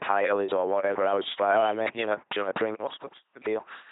title is or whatever. I was just like, all right, mate, you know, do you want a drink? What's, what's the deal?